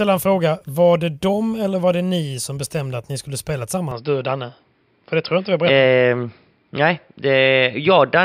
ställa en fråga. Var det de eller var det ni som bestämde att ni skulle spela tillsammans, du och Danne? För det tror jag inte vi har berättat. Eh. Nej, det, jag och Danne